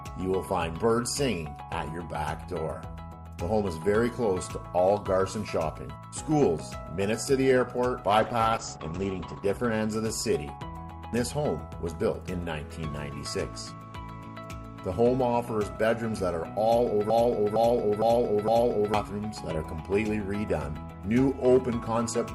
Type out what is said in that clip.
You will find birds singing at your back door. The home is very close to all Garson shopping, schools, minutes to the airport, bypass, and leading to different ends of the city. This home was built in 1996. The home offers bedrooms that are all oversized, bathrooms that are completely redone, new open concept